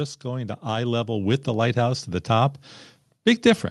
going to eye level with the lighthouse to the top big difference